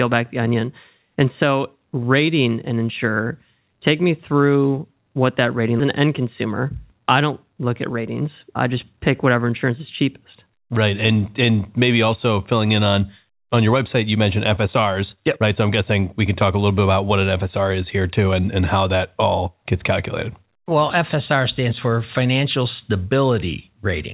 peel back the onion. And so rating an insurer, take me through what that rating an end consumer, I don't look at ratings. I just pick whatever insurance is cheapest. Right. And and maybe also filling in on on your website you mentioned FSRs. Yep. Right. So I'm guessing we can talk a little bit about what an FSR is here too and, and how that all gets calculated. Well, FSR stands for Financial Stability Rating.